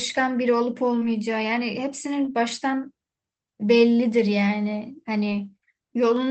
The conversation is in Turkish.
çalışkan biri olup olmayacağı yani hepsinin baştan bellidir yani. Hani yolunu